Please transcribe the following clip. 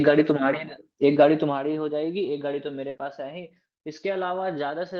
गाड़ी तुम्हारी एक गाड़ी तुम्हारी हो जाएगी एक गाड़ी तो मेरे पास है ही इसके अलावा ज्यादा से